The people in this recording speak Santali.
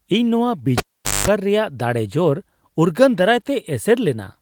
ᱤᱧ ᱱᱚᱶᱟ ᱵᱤᱡᱽᱞᱤ ᱠᱩᱠᱟᱨ ᱨᱮᱭᱟᱜ ᱫᱟᱲᱮᱼᱡᱳᱨ ᱩᱨᱜᱟᱹᱱ ᱫᱟᱨᱟᱭᱛᱮ ᱮᱥᱮᱨ ᱞᱮᱱᱟ ᱾